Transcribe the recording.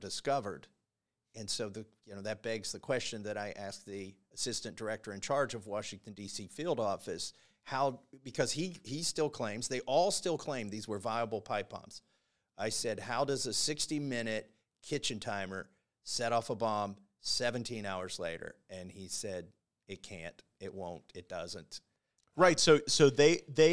discovered. And so the you know that begs the question that I asked the assistant director in charge of Washington D.C. field office how because he he still claims they all still claim these were viable pipe bombs. I said how does a 60 minute kitchen timer set off a bomb 17 hours later? And he said it can't, it won't, it doesn't. Right. So so they they